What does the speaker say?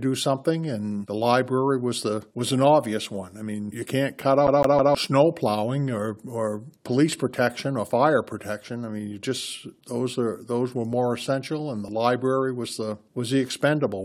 do something and the library was the was an obvious one i mean you can't cut out snow plowing or, or police protection or fire protection i mean you just those are those were more essential and the library was the was the expendable